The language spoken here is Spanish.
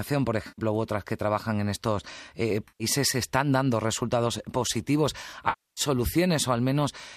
por ejemplo, u otras que trabajan en estos países, están dando resultados positivos, soluciones o al menos